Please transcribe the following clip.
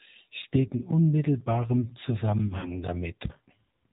steht in unmittelbarem Zusammenhang damit.